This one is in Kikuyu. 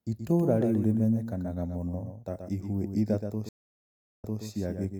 Itũra riu rimenyekanaga mũno ta "ihue ithatũ cia